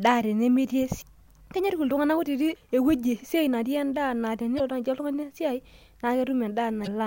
endaa tenemetii esiai, kenyorr iltung'anak kutitik ewueji esiai natii endaa naa tenelo naaji oltung'ani esiai naa ketum endaa